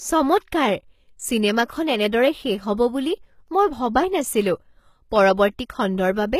চমৎকাৰ! চিনেমাখন এনেদৰে শেষ হ'ব বুলি মই ভবাই নাছিলো। পৰৱৰ্তী খণ্ডৰ বাবে